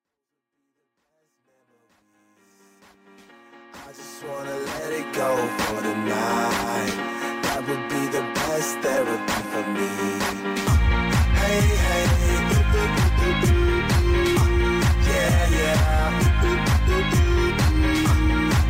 Those would be the best memories I just wanna let it go for the night. That would be the best therapy for me Hey